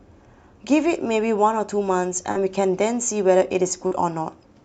give it maybe one or two months and we can then see whether it is good or not